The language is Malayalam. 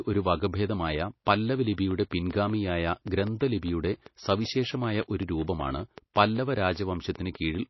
ഒരു വകഭേദമായ പല്ലവ ലിപിയുടെ പിൻഗാമിയായ ഗ്രന്ഥ ലിപിയുടെ സവിശേഷമായ ഒരു രൂപമാണ് പല്ലവ രാജവംശത്തിന് കീഴിൽ